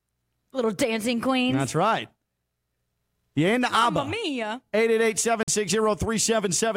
Little dancing queens. That's right. in the ABBA. Mamma mia. 888-760-3776.